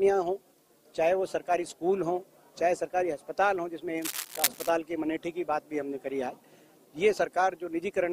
कंपनियां हों चाहे वो सरकारी स्कूल हों चाहे सरकारी अस्पताल हों जिसमें एम्स का अस्पताल के मनेठे की बात भी हमने करी आज ये सरकार जो निजीकरण